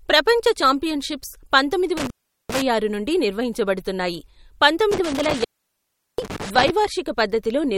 ప్రపంచ ఛాంపియన్షిప్స్ పంతొమ్మిది ఆరు నుండి నిర్వహించబడుతున్నాయి, పంతొమ్మిది ద్వైవార్షిక పద్ధతిలో